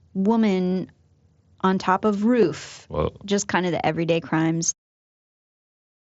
woman on top of roof. Whoa. Just kind of the everyday crimes that you see in the city, and it's only